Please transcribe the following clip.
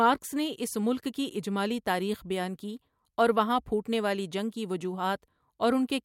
marks نے اس ملک کی اجمالی تاریخ بیان کی اور و ہاں پھو ٹنے والی جنگ کی و جو ہات اور ان کے